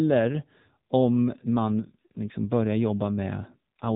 eller om man liksom börja jobba med